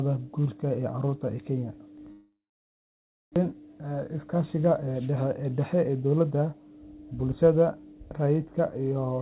guurka carruurta ee Kenya. muhiim ah in la xoojiyo dadaallada sharci dejinta iyo